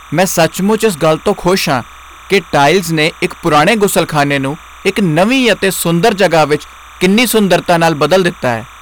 ਮੈਂ ਸੱਚਮੁੱਚ ਇਸ ਗੱਲ ਤੋਂ ਖੁਸ਼ ਹਾਂ ਕਿ ਟਾਇਲਸ ਨੇ ਇੱਕ ਪੁਰਾਣੇ ਗ਼ੁਸਲਖ਼ਾਨੇ ਨੂੰ ਇੱਕ ਨਵੀ ਅਤੇ ਸੁੰਦਰ ਜਗ੍ਹਾ ਵਿੱਚ ਕਿੰਨੀ ਸੁੰਦਰਤਾ ਨਾਲ ਬਦਲ ਦਿੱਤਾ ਹੈ।